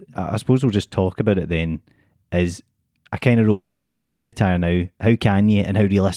I suppose we'll just talk about it then. Is I kind of retire now? How can you? And how realistic